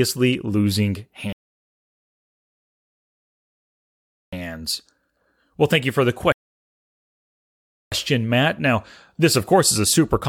obviously losing hands? Well, thank you for the question, Matt. Now, this, of course, is a super